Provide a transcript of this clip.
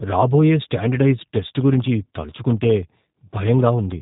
రాబోయే standardised test గురించి తలచుకుంటే భయంగా ఉంది.